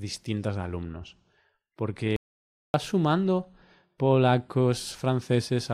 distintas de alumnos. Porque vas sumando polacos, franceses,